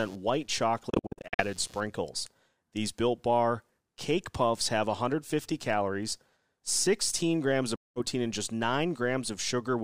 white chocolate with added sprinkles. These Built Bar cake puffs have 150 calories, 16 grams of protein, and just 9 grams of sugar